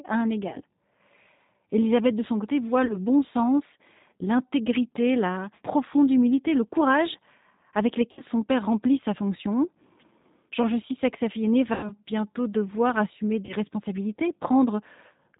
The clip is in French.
à un égal. Élisabeth, de son côté, voit bon sens, l'intégrité, la profonde humilité, le courage avec lesquels son père remplit sa fonction. Georges VI, que sa fille aînée, va bientôt devoir assumer des responsabilités, prendre